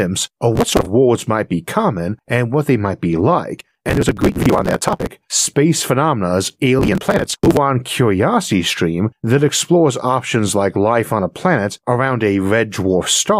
glimpse of what sort of worlds might be common and what they might be like. And there's a great video on that topic, Space Phenomena's Alien Planets, over on Curiosity Stream that explores options like life on a planet around a red dwarf